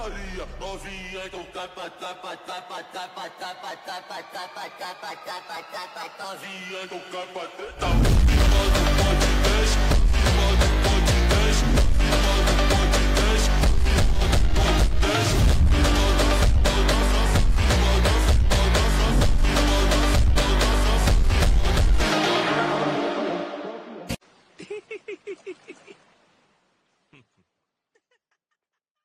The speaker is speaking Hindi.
Novinha, então capa,